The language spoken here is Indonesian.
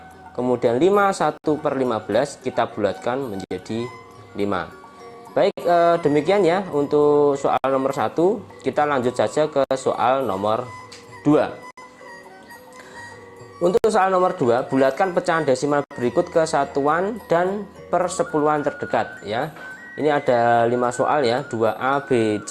kemudian 5 1 per 15 kita bulatkan menjadi 5 baik eh, demikian ya untuk soal nomor 1 kita lanjut saja ke soal nomor 2 untuk soal nomor 2, bulatkan pecahan desimal berikut ke satuan dan persepuluhan terdekat ya. Ini ada 5 soal ya, 2A, B,